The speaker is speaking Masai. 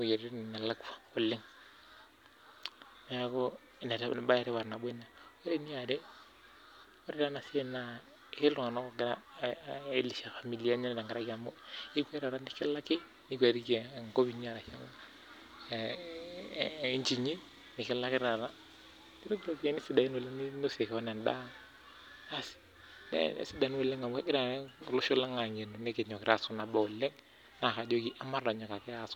imoyaritin enelakua oleng' , neeku enetipat embae etipat nabo ina. Ore eniare ore teenasiai naah eketii iltung'anak oogira ailisha familiani enye tenkaraki amuu ikwet taata nikilaki nikwetiki enkop inyi arashu eeh eeh inchi inyi nikilaki taata nitum iropiyani sidain oleng' ninosie kewon endaa, basi nesidanu oleng' amuu egira olosho lang' ang'enu nekinyokita aas kuna baa oleng' naah akajoki ematonyok ake aas